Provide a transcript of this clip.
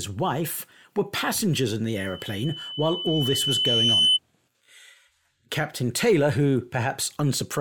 wife were passengers in the aeroplane while all this was going on. Captain Taylor, who perhaps